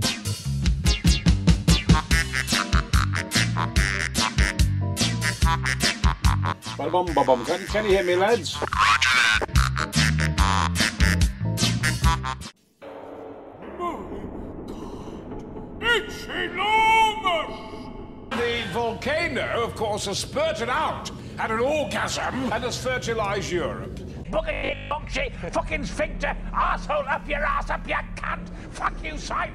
Bum bum bum Can, can you hear me, lads? It's enormous! The volcano, of course, has spurted out had an orgasm and has fertilised Europe. Booger shape, funk shape, fucking sphincter, asshole up your ass, up your cunt. Fuck you sideways,